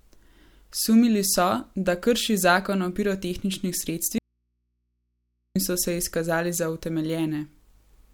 Sumili so, da krši zakon o pirotehničnih sredstvih, so se izkazali za utemeljene.